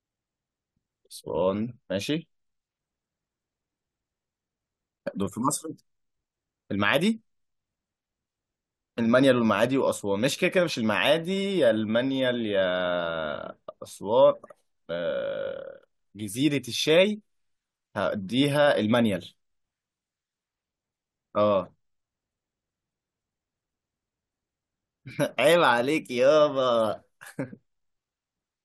اسوان ماشي دول في مصر المعادي المانيال والمعادي واسوان مش كده كده مش المعادي يا المانيال يا اسوان آه، جزيرة الشاي هديها المانيال اه عيب عليك يابا